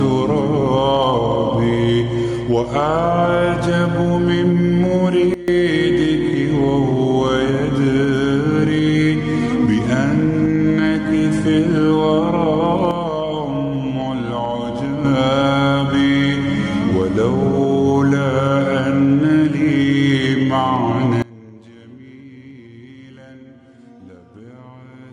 التراب وأعجب من مريدك وهو يدري بأنك في الورى أم العجاب ولولا أن لي معنى جميلا لبعت